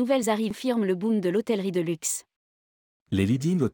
nouvelles arrivées confirment le boom de l'hôtellerie de luxe. Les leading